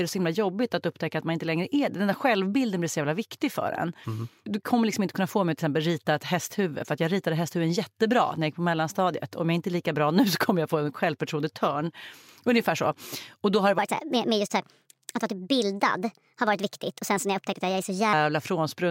så himla jobbigt att upptäcka att man inte längre är det. Den där självbilden blir så jävla viktig för en. Mm. Du kommer liksom inte kunna få mig till exempel rita ett hästhuvud för att jag ritade hästhuvuden jättebra när jag gick på mellanstadiet. Om jag inte är lika bra nu så kommer jag få en självförtroende-törn. Ungefär så. Och då har det varit så här, med, med, just så här, att vara typ bildad har varit viktigt. Och sen så när jag upptäckte att jag är så jävla frånsprungen